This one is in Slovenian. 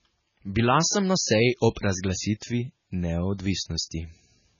Bila sem na seji ob razglasitvi neodvisnosti.